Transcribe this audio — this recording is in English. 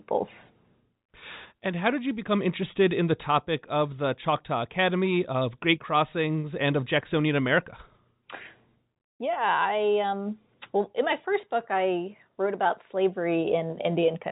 peoples. And how did you become interested in the topic of the Choctaw Academy, of Great Crossings, and of Jacksonian America? Yeah, I um, well, in my first book, I wrote about slavery in Indian